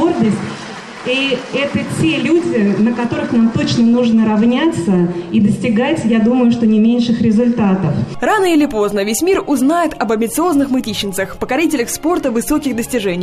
гордость и это те люди, на которых нам точно нужно равняться и достигать, я думаю, что не меньших результатов. Рано или поздно весь мир узнает об амбициозных мытищенцах, покорителях спорта высоких достижений.